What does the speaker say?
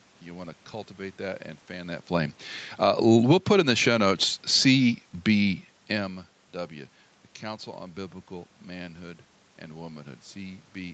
you want to cultivate that and fan that flame. Uh, we'll put in the show notes CBMW, the Council on Biblical Manhood and Womanhood, CBMW.